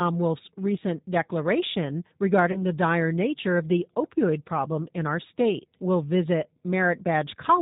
Tom Wolf's recent declaration regarding the dire nature of the opioid problem in our state. We'll visit Merit Badge